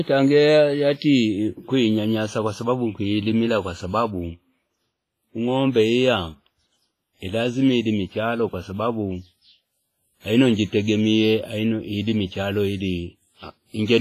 yatanga yati nkuinyamasa kwa sababu nkuilimila kwa sababu ing'ombe iya ilazima ilime ichalo kwa sababu aiyino injitegemie aiyino ilime ichalo ili inje